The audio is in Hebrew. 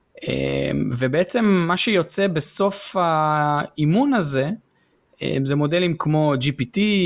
ובעצם מה שיוצא בסוף האימון הזה זה מודלים כמו GPT